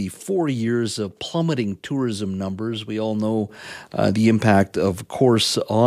four years of plummeting tourism numbers. We all know uh, the impact, of course,